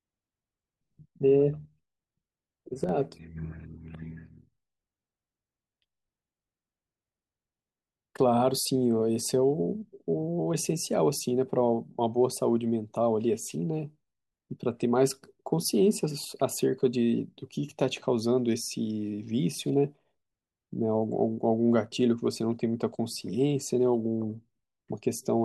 É, exato. Claro, sim, ó, esse é o, o essencial, assim, né, para uma boa saúde mental ali, assim, né, e para ter mais consciência s- acerca de, do que está te causando esse vício, né, né, algum, algum gatilho que você não tem muita consciência, né, algum, uma questão